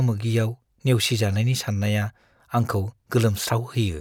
मोगा-मोगिआव नेवसिजानायनि सान्नाया आंखौ गोलोमस्रावहोयो।